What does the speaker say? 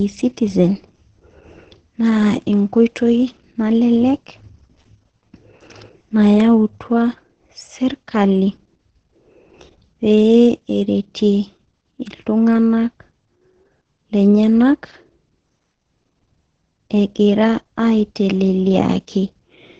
e-citizen, naa enkoitoi nalelek, nayautua sirkali, pee eretie iltung'anak lenyanak, egira aiteleliaki